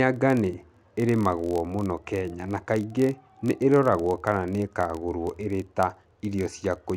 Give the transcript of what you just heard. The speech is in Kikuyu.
mĩanga nĩ ĩrimega mũno Kenya na kaingĩ nĩ ĩrogeagwo kana ĩkarugwo ĩrĩ ta irio cia kũnyua.